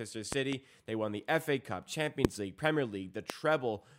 City. They won the FA Cup, Champions League, Premier League, the treble